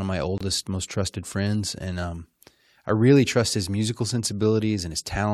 of my oldest, most trusted friends. And, um, I really trust his musical sensibilities and his talent.